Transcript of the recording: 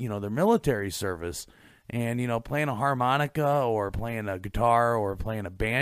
you know their military service and you know playing a harmonica or playing a guitar or playing a